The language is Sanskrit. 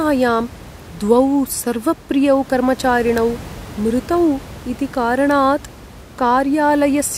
द्वौ सर्वप्रियौ कर्मचारिणौ मृतौ इति कारणात् कार्यालयस्य